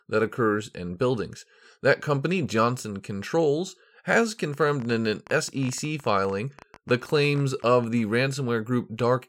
that occurs in buildings. That company, Johnson Controls, has confirmed in an SEC filing the claims of the ransomware group Dark